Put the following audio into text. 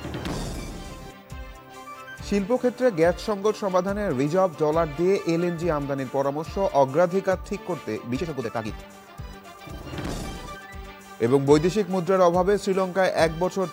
শিল্পক্ষেত্রে gas সংকট সমাধানে reserve dollar দিয়ে এলএনজি আমদানির পরামর্শ অগ্রাধিকার ঠিক করতে বিশেষজ্ঞদের তাগিদ এবং বৈদেশিক মুদ্রার অভাবে শ্রীলঙ্কায় এক বছর